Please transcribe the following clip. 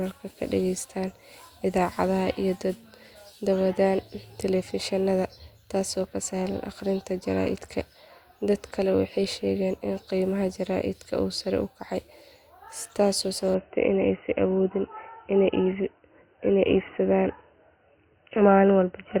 wararka ka dhagaystaan idaacadaha iyo daawadaan telefishinada taasoo ka sahlan akhrinta jaraa’idka dad kale waxay sheegeen in qiimaha jaraa’idka uu sare u kacay taasoo sababtay in aysan awoodin inay iibsadaan maalin walba